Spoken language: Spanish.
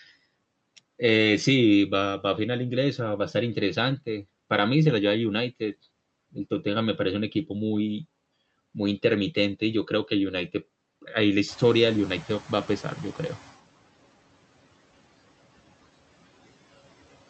Eh, sí, va, va a final inglesa, va a estar interesante. Para mí se la lleva el United. El Tottenham me parece un equipo muy, muy intermitente y yo creo que el United, ahí la historia del United va a pesar, yo creo.